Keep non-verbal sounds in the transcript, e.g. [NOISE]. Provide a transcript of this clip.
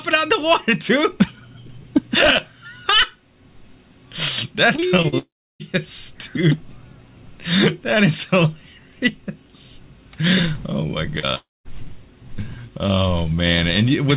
it out the water, too. [LAUGHS] That's hilarious, dude. That is hilarious. Oh my god. Oh man, and what's